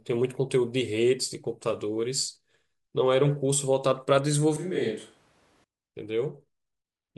tem muito conteúdo de redes, de computadores. Não era um curso voltado para desenvolvimento, entendeu?